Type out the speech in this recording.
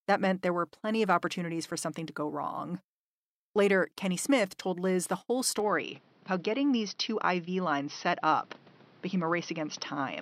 That meant there were plenty of opportunities for something to go wrong. Later, Kenny Smith told Liz the whole story of how getting these two IV lines set up became a race against time.